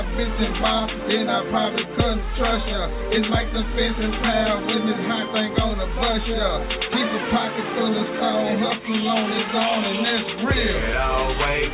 a bitch in mind, then I probably couldn't trust her. It's like the fence and tile, when this hot thing on the bus, ya. Keep a pocket full of stone, hustle on its own, and that's real.